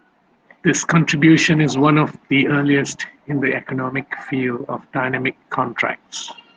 This contribution is one of the earliest in the economic field of dynamic contracts.